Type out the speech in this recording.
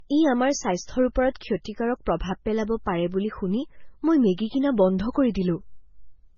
ই আমাৰ স্বাস্থ্যৰ ওপৰত ক্ষতিকাৰক প্ৰভাৱ পেলাব পাৰে বুলি শুনি মই মেগি কিনা বন্ধ কৰি দিলোঁ।